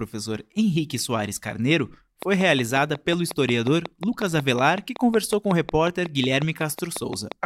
professor Henrique Soares Carneiro, foi realizada pelo historiador Lucas Avelar, que conversou com o repórter Guilherme Castro Souza. A